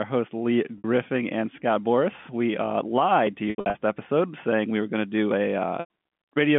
our host Lee Griffin and Scott Boris. We uh, lied to you last episode, saying we were going to do a uh, radio